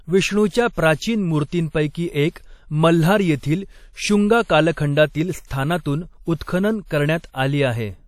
विष्णूच्या प्राचीन मूर्तींपैकी एक मल्हार येथील शुंगा कालखंडातील स्थानातून उत्खनन करण्यात आली आहे.